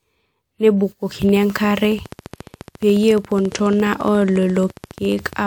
nebukokini enkare peepuo intona oolelo kiek